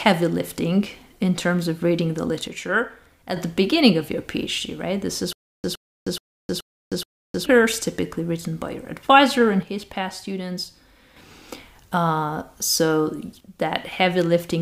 heavy lifting in terms of reading the literature at the beginning of your PhD, right? This is papers, typically written by your advisor and his past students. Uh, so that heavy lifting